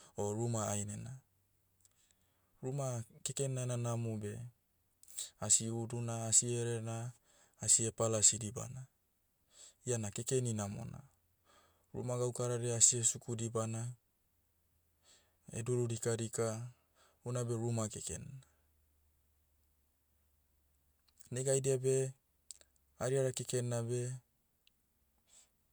O ruma hahinena. Ruma keken na ena namo beh, asi uduna asi erena, asi hepalasi dibana. Iana kekeni namona. Ruma gaukaradia asi hesiku dibana, heduru dikadika, unabe ruma keken. Negaidia beh, ariara keken na beh,